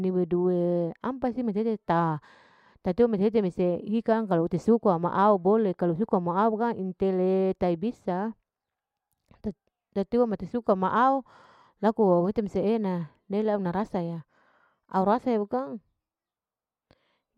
niwedu'e ampase mate hete taha tatiwa mate hete mese ikang kalu ite sukua ma au bole kalu ama au bukang intele tai bisa tati-tatiwa mate suka mate au laku au hete mese ena neila una rasa ya au rasa bukang